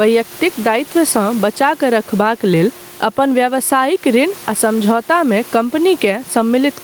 वैयक्तिक दायित्वसँ बचा कऽ रखबाक लेल अपन व्यावसायिक ऋण आ समझौतामे कम्पनीकेँ सम्मिलित